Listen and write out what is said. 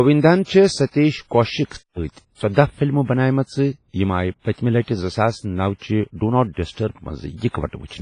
گووِنٛدا ہن چھےٚ سٔتیٖش کوشِکس سٕتہِ ژٔداہ فِلمہٕ بَناوِمَژٕ، تِم آیہِ پٔتمہِ لٹہِ زٕساس نۄَ چہِ 'ڈوٗ ناٹ ڈِسٹٔرب' منٛز اِکہٕ وٹہٕ وٕچھنہٕ۔